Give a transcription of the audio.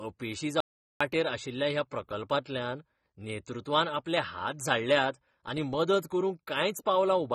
अपेशी जावचे वाटेर आशिल्ल्या ह्या प्रकल्पांतल्यान नेतृत्वान आपले हात झाडल्यात आनी मदत करूंक कांयच पावलांउबारिना